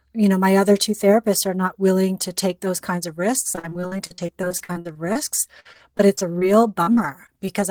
you know, my other two therapists are not willing to take those kinds of risks. I'm willing to take those kinds of risks, but it's a real bummer because